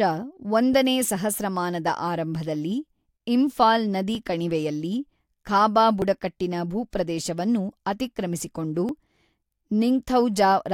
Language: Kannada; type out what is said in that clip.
ಒಂದನೇ ಸಹಸ್ರಮಾನದ ಆರಂಭದಲ್ಲಿ, ಇಂಫಾಲ್ ನದಿ ಕಣಿವೆಯಲ್ಲಿ ಖಾಬಾ ಬುಡಕಟ್ಟಿನ ಭೂಪ್ರದೇಶವನ್ನು ಅತಿಕ್ರಮಿಸಿಕೊಂಡು ನಿಂಗ್ಥೌಜಾ